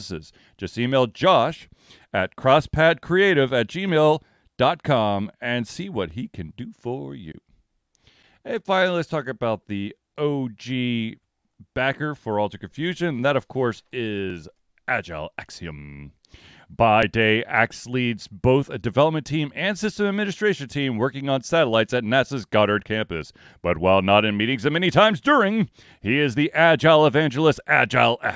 businesses. Just email Josh at crosspadcreative at gmail.com and see what he can do for you. And finally, let's talk about the OG backer for Alter Confusion. That, of course, is Agile Axiom by day. Axe leads both a development team and system administration team working on satellites at NASA's Goddard campus. But while not in meetings and many times during, he is the agile evangelist Agile